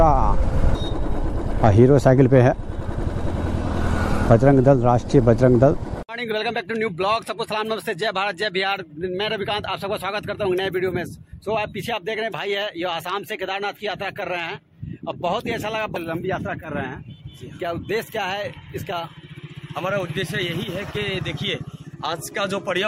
और hero cycle पे है Bajrang Dal Rashtriya Bajrang Dal morning welcome back to new blog सबको सलाम नमस्ते जय भारत जय बिहार मैं रविकांत आप सबका स्वागत करता हूँ नए वीडियो में सो so, आप पीछे आप देख रहे हैं भाई है ये आसाम से केदारनाथ की यात्रा कर रहे हैं और बहुत ही अच्छा लगा लंबी यात्रा कर रहे हैं हाँ। क्या उद्देश्य क्या है इसका हमारा उद्देश्य यही है कि देखिए आज का जो